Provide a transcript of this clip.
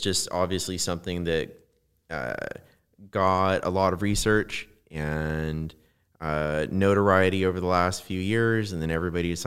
just obviously something that uh, got a lot of research and uh, notoriety over the last few years, and then everybody